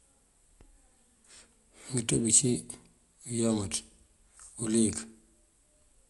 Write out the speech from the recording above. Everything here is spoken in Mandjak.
Ngëţëb cí, uyámaţ, uliyëk,